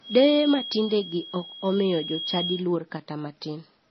Deye matindegi ok omiyo jochadi luor kata matin.